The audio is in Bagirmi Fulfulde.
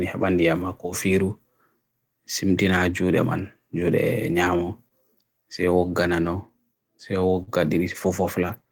nyibandiyama kofiru simtina jode man jode nyamo se oggana no se ogga dini fofofla